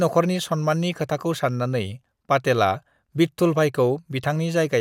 नखरनि सनमाननि खोथाखौ सान्नानै, पाटेला विट्ठलभाईखौ बिथांनि जायगायाव